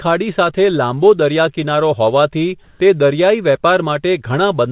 ખાડી સાથે લાંબો દરિયા કિનારો હોવાથી, તે દરિયાઈ વેપાર માટે ઘણા